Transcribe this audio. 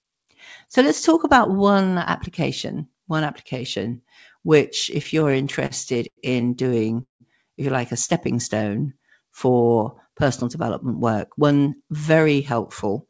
So let's talk about one application one application, which, if you're interested in doing, if you like, a stepping stone for personal development work, one very helpful